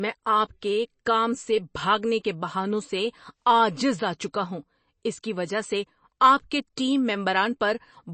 میں آپ کے کام سے بھاگنے کے بہانوں سے عاجز آ چکا ہوں، اس کی وجہ سے آپ کے ٹیم ممبران پر